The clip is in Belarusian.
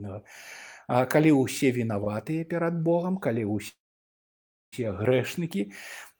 А калі ўсе вінаватыя перад Богом, калі ўсе грэшнікі,